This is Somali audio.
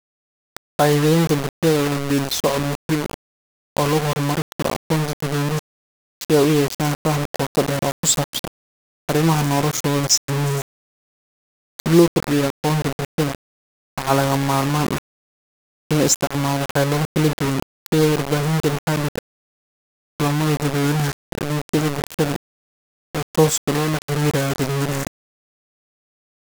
Wacyigelinta bulshada waa geeddi-socod muhiim ah oo lagu horumarin karo aqoonta dadweynaha si ay u yeeshaan faham qoto dheer oo ku saabsan arrimaha noloshooda saameeya. Si loo kordhiyo aqoonta bulshada, waxaa lagama maarmaan ah in la isticmaalo xeelado kala duwan sida warbaahinta maxalliga ah, kulamada dadweynaha, iyo adeegyada bulshada ee tooska loola xiriirayo dadweynaha.